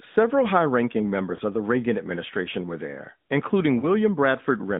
Several high ranking members of the Reagan administration were there, including William Bradford